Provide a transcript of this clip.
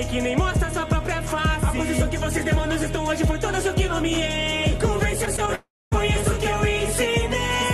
que nem mostra posição que vocês demônios estão hoje foi toda sua que não me é.